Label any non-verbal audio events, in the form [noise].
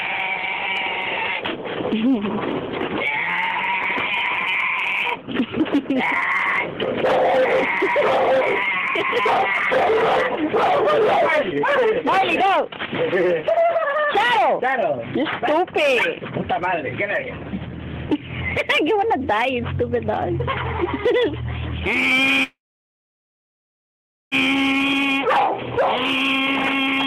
Marley, [laughs] go! [laughs] Claro. You stupid. Puta madre, get out of here. you wanna die, you stupid dog.